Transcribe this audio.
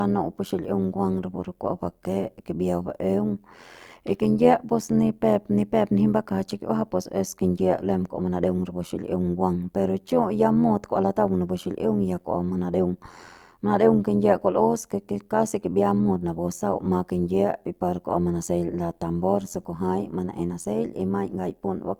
lanu'u pu xil'iung nguang rapu re kua bake kimbia baeung y kingyiep pus napu ni pep ni pep nji bakja chikiuaja pus es kingiep lem kua manadeung kon xil'iung nguang per chu ya mut kua lataung napu xil'iung ya kua manadeung nareung kingiep kul'us ke ke casi kimbia mut napu sau ma kingiep y par kua manaseil nda tambor de kujuai manaei naseil y maiñ ngjai pun bakja